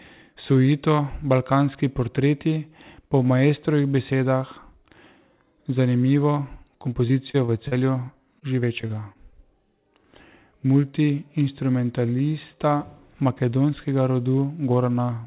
suito Balkanski portreti, po maestrovih besedah zanimivo kompozicijo v Celju živečega multiinstrumentalista makedonskega rodu Gorana